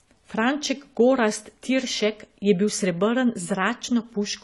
Franček Gorazd Tiršek je bil srebrn z zračno puško